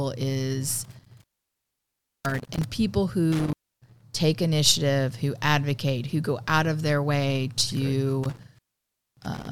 is and people who take initiative, who advocate, who go out of their way to. um,